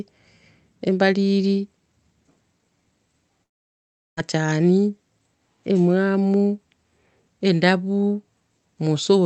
embariri, machani, emwamu, endabu, mosocho,